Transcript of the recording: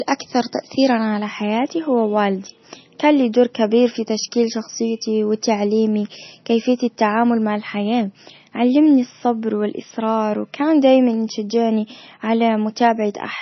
الاكثر تأثيرا على حياتي هو والدي كان لي دور كبير في تشكيل شخصيتي وتعليمي كيفية التعامل مع الحياة. علمني الصبر والاصرار وكان دايما يشجعني على متابعة